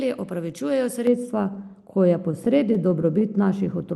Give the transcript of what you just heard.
upravičujejo sredstva, ko je posredi dobrobit naših otrok?